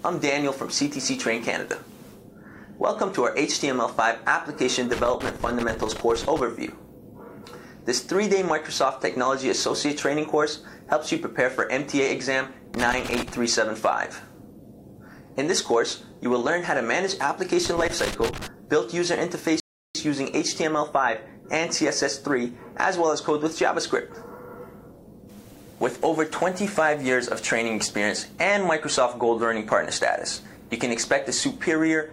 I'm Daniel from CTC Train Canada. Welcome to our HTML5 Application Development Fundamentals course overview. This three-day Microsoft Technology Associate Training course helps you prepare for MTA exam 98375. In this course, you will learn how to manage application lifecycle, build user interface using HTML5 and CSS3, as well as code with JavaScript. With over 25 years of training experience and Microsoft Gold Learning Partner status, you can expect a superior